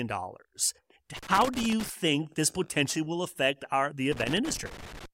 dollars. How do you think this potentially will affect our the event industry?